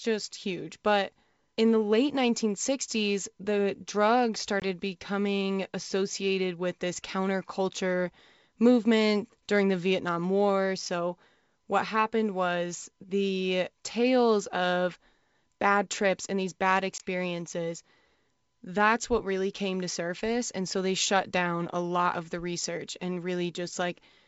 just huge, but in the late 1960s, the drug started becoming associated with this counterculture movement during the Vietnam War. So, what happened was the tales of bad trips and these bad experiences that's what really came to surface and so they shut down a lot of the research and really just like